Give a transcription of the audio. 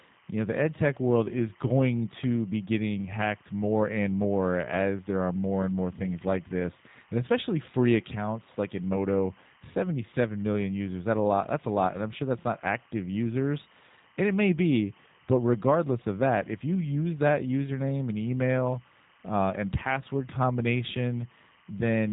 you know, the edtech world is going to be getting hacked more and more as there are more and more things like this, and especially free accounts like Edmodo, 77 million users. That a lot. That's a lot, and I'm sure that's not active users, and it may be, but regardless of that, if you use that username and email uh, and password combination then